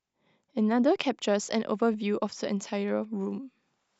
another captures an overview of the entire room